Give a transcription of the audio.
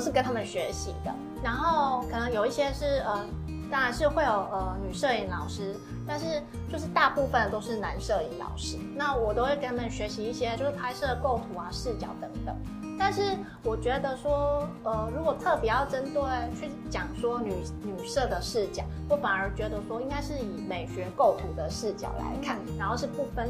是跟他们学习的。然后可能有一些是呃，当然是会有呃女摄影老师，但是就是大部分都是男摄影老师。那我都会跟他们学习一些，就是拍摄构图啊、视角等等。但是我觉得说，呃，如果特别要针对去讲说女女摄的视角，我反而觉得说，应该是以美学构图的视角来看，然后是不分